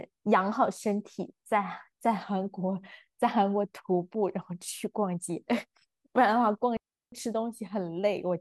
养好身体，在在韩国在韩国徒步，然后去逛街，不然的话逛吃东西很累，我